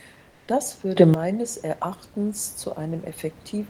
Das würde meines Erachtens zu einem effektiveren